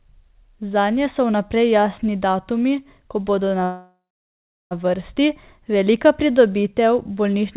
Zanje so vnaprej jasni datumi, ko bodo na vrsti, velika pridobitev, bolnišnice